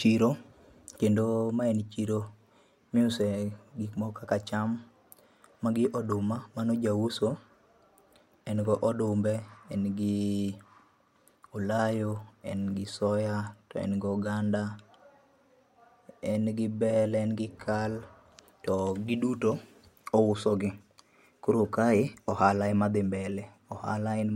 chiro kendo ma en chiro mi iuse gik moko kaka cham gi oduma. Mano ja uso, en gi odumbe, en gi olayo, en gi soya ,en gi oganda ,en gi bel ,en gi kal to gi duto ouso gi .Koro kae ohala ema dhi mbele ,ohala en